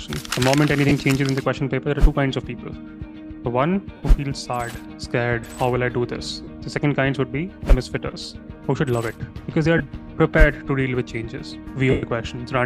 The moment anything changes in the question paper, there are two kinds of people. The one who feels sad, scared, how will I do this? The second kinds would be the misfitters, who should love it because they are prepared to deal with changes, weird questions,